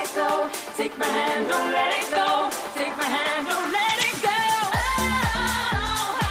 Take my hand, don't let it go.